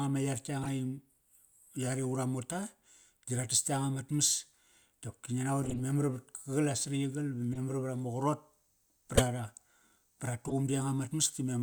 ma yar tka nga i yare ura mota, di ra tas tka nga mat mas. Dopki ngia naqot i memar vat karkigal a saritkigal ba memar vra ma qarot prara. Pa ra tuqum di yanga mat mas ti memar